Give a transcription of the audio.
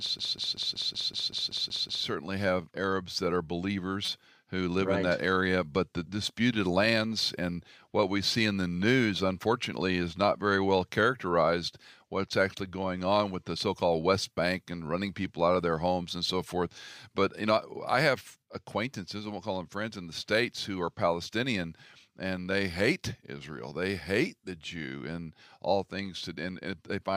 certainly have Arabs that are believers who live right. in that area. But the disputed lands and what we see in the news, unfortunately, is not very well characterized what's actually going on with the so called West Bank and running people out of their homes and so forth. But, you know, I have acquaintances, I won't call them friends, in the States who are Palestinian and they hate Israel. They hate the Jew and all things. To, and if they find